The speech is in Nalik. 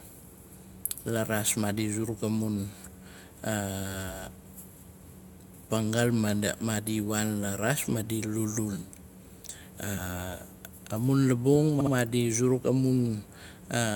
la raas. Maadi zuruk amun pangal, maadi waan la raas maadi lulun. Amun labung, maadi zuruk amun